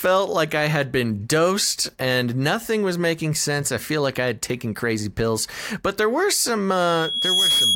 felt like I had been dosed and nothing was making sense. I feel like I had taken crazy pills, but there were some uh, there were some